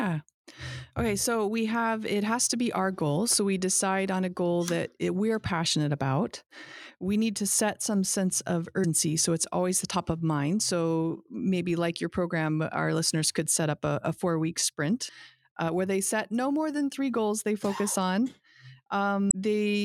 yeah Okay, so we have it has to be our goal. So we decide on a goal that it, we're passionate about we need to set some sense of urgency so it's always the top of mind. So maybe like your program, our listeners could set up a, a four week sprint uh, where they set no more than three goals they focus on. Um, they